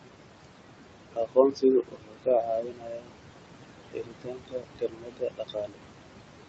Aqoonsigu wuxuu kaa caawinayaa helitaanka kaalmada dhaqaale.